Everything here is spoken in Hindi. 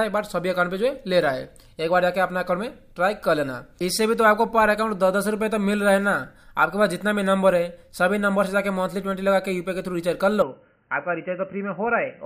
है बट सभी अकाउंट पे जो है ले रहा है एक बार जाके अपना अकाउंट में ट्राई कर लेना इससे भी तो आपको पर अकाउंट दस दस रुपये तो मिल रहा है ना आपके पास जितना भी नंबर है सभी नंबर से जाके मंथली ट्वेंटी लगा के यू के थ्रू रिचार्ज कर लो आपका रिचार्ज तो फ्री में हो रहा है